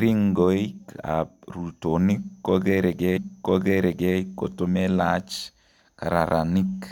Keringoik ab ruutonik kogerekei koto melaach kararanik